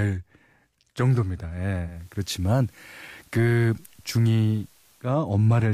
될 정도입니다. 예, 그렇지만 그 중이가 엄마를